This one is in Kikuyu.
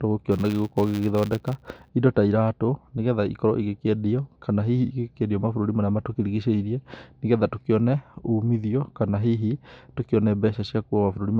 tũgũkĩona gĩgũkorwo gĩgĩthondeka, indo ta iratũ nĩgetha igĩkorwo ikĩendio. Kana hihi igĩkĩendio mabũrũri marĩa matũrigicĩirie, nĩgetha tũkĩone ũmithio kana hihi tũkĩone mbeca cia kuma mabũrũri